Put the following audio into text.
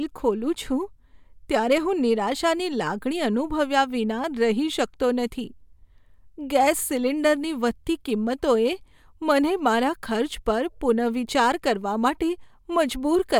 ખોલું છું, ત્યારે હું નિરાશાની લાગણી અનુભવ્યા વિના રહી શકતો નથી. ગેસ સિલિન્ડરની વધતી કિંમતોએ મને મારા ખર્ચ પર પુનર્વિચાર કરવા માટે મજબૂર